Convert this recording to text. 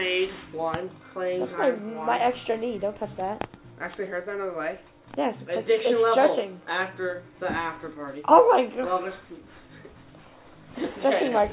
made, one. Playing That's time, my, one. my extra knee. Don't touch that. Actually hurts under the leg? Yes, it's Addiction like, it's level stretching. after the after party. Oh my god stretching my